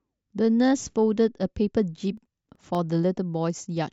the nurse folded a paper jib for the little boy's yacht